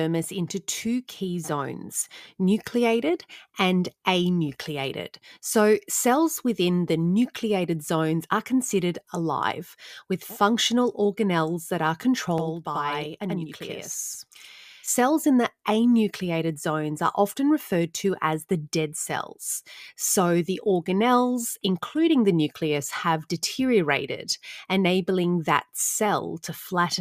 into two key zones nucleated and anucleated. So, cells within the nucleated zones are considered alive, with functional organelles that are controlled by a nucleus. Cells in the anucleated zones are often referred to as the dead cells. So the organelles, including the nucleus, have deteriorated, enabling that cell to flatten